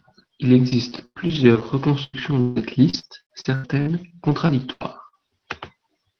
Il existe plusieurs reconstructions de cette liste, certaines contradictoires.